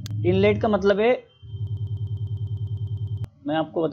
inlet का मतलब है मैं आपको